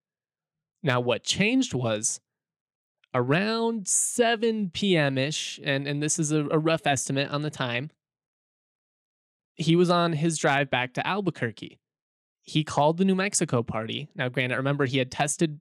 Now, what changed was around 7 p.m. ish, and, and this is a, a rough estimate on the time, he was on his drive back to Albuquerque he called the New Mexico party. Now, granted, remember he had tested